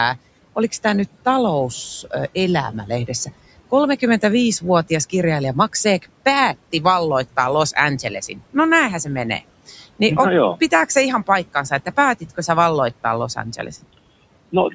Oliko tämä nyt talouselämälehdessä? 35-vuotias kirjailija Max päätti valloittaa Los Angelesin. No näinhän se menee. Niin no on, joo. pitääkö se ihan paikkansa, että päätitkö sä valloittaa Los Angelesin? No